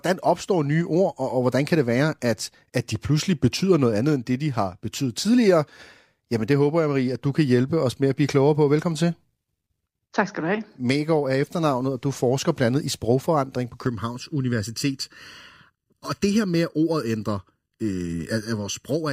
hvordan opstår nye ord, og, og hvordan kan det være, at, at de pludselig betyder noget andet end det, de har betydet tidligere? Jamen det håber jeg, Marie, at du kan hjælpe os med at blive klogere på. Velkommen til. Tak skal du have. Megård er efternavnet, og du forsker blandt andet i sprogforandring på Københavns Universitet. Og det her med, at ordet ændrer, øh, at, at vores sprog er